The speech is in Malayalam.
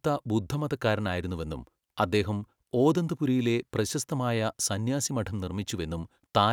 ബുദ്ധമതക്കാരനായിരുന്നുവെന്നും അദ്ദേഹം ഓദന്തപുരിയിലെ പ്രശസ്തമായ സന്യാസിമഠം നിർമ്മിച്ചുവെന്നും